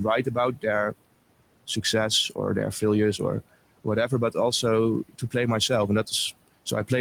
write about their success or their failures or whatever, but also to play myself. And that's so I played